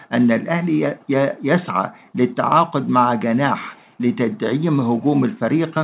أن الأهلي يسعى للتعاقد مع جناح لتدعيم هجوم الفريق